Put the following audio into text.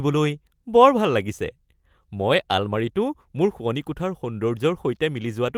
শুনিবলৈ বৰ ভাল লাগিছে! মই আলমাৰীটো মোৰ শোৱনি কোঠাৰ সৌন্দৰ্যৰ সৈতে মিলি যোৱাটো